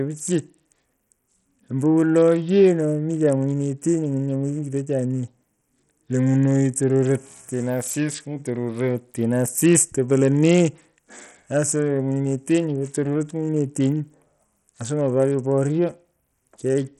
pichiyech ombowolo yee no micha ng’unyinetenyi nyo mukiny’utochunyee lo ng’unoy tororot teno asis ng’won tororot. teno asis topo lenee. sasayenyu ng’unyinetenyi po tororot ng’unyinetenyi. lasma pat keporyo keyigh